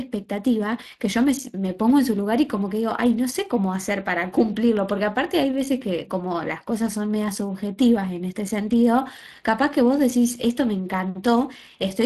expectativa que yo me, s- me pongo en su lugar y como que digo, ay, no sé cómo hacer para cumplirlo, porque aparte hay veces que como las cosas son media subjetivas en este sentido, capaz que vos decís, esto me encantó, estoy